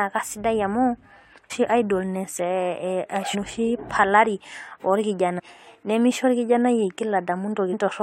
naa kaisidai amu enoshi idolness ee Ashu enoshi palari oo irkijanani nemisho irkijanani eigil adamu intokitin torok